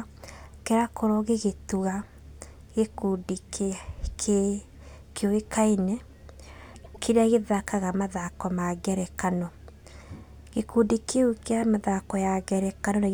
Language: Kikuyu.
kĩrakorwo gĩgĩtuga gĩkundi kĩ kĩ kĩũikaine, kĩrĩa gĩthakaga mathako ma ngerekano. Gĩkundi kĩũ kĩa mathako ya ngerekano